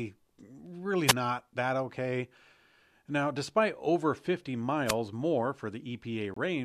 really not that okay. Now, despite over 50 miles more for the EPA range